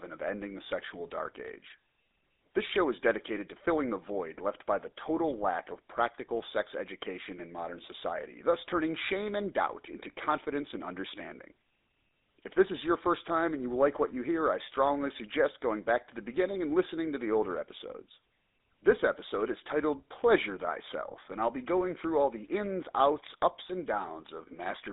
of Ending the Sexual Dark Age. This show is dedicated to filling the void left by the total lack of practical sex education in modern society, thus turning shame and doubt into confidence and understanding. If this is your first time and you like what you hear, I strongly suggest going back to the beginning and listening to the older episodes. This episode is titled Pleasure Thyself, and I'll be going through all the ins, outs, ups, and downs of